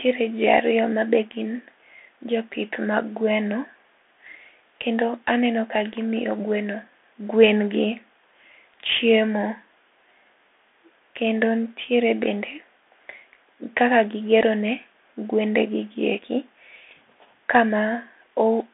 ji ariyo ma be gin jopith mag gweno. Kendo aneno ka gimiyo gweno gwen gi chiemo kendo nitiere bende kaka gigerone gwendegigi eki kama